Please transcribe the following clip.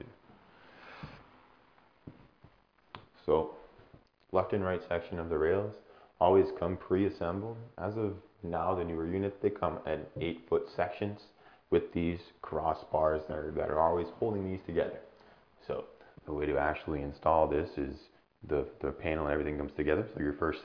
So left and right section of the rails always come pre-assembled. As of now, the newer units, they come at eight foot sections with these crossbars that are, that are always holding these together. So the way to actually install this is the, the panel and everything comes together. So your first